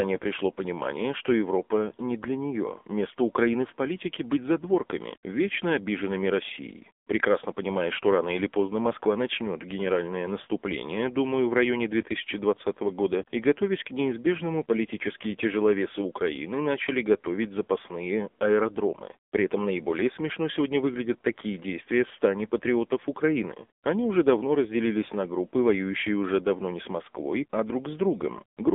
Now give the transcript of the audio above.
пришло понимание, что Европа не для нее. Место Украины в политике быть задворками, вечно обиженными Россией прекрасно понимает, что рано или поздно Москва начнет генеральное наступление, думаю, в районе 2020 года, и, готовясь к неизбежному, политические тяжеловесы Украины начали готовить запасные аэродромы. При этом наиболее смешно сегодня выглядят такие действия в стане патриотов Украины. Они уже давно разделились на группы, воюющие уже давно не с Москвой, а друг с другом. Группы,